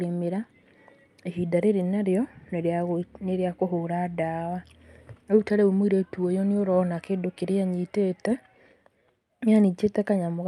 kũrĩmĩra, ihinda rĩrĩ narĩo nĩ rĩa kũhũra ndawa. Rĩu ta rĩu mũirĩtu ũyũ nĩ ũrona kĩndũ kĩrĩa anyitĩte nĩ anyitĩte kanyamũ